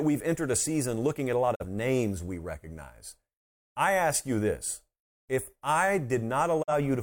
we've entered a season looking at a lot names we recognize. I ask you this if I did not allow you to